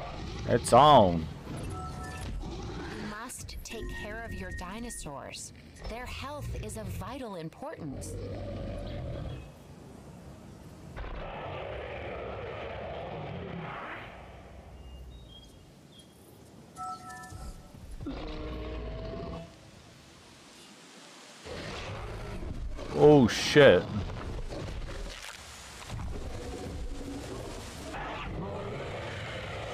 It's on. You must take care of your dinosaurs. Their health is of vital importance. Oh shit.